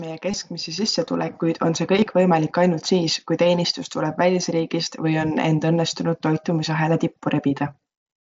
meie keskmisi sissetulekuid on see kõik võimalik ainult siis, kui teenistus tuleb välisriigist või on end õnnestunud toitumisahela tippu rebida.